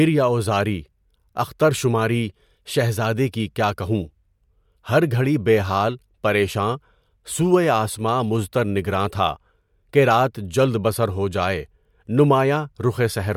گریہ وزاری، اختر شماری، شہزادے کی کیا کہوں! ہر گھڑی بے حال، پریشاں، سوئے آسماں مضطر نگراں تھا کہ رات جلد بسر ہو جائے، نمایاں رخِ سحر